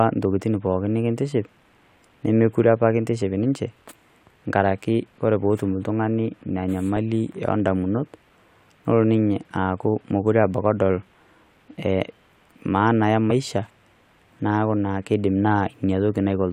ntokitin pooki apa nikintiship nomokure apa kintiship ninshe ngarakee kore peetum ltungani inia nyamali yoo ndamunot nolo ninye aaku mokure abaki edol e maana e maisha naaku naa keidim naa inia toki naiko